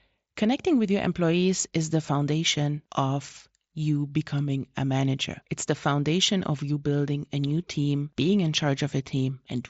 Connecting with your employees is the foundation of you becoming a manager. It's the foundation of you building a new team, being in charge of a team, and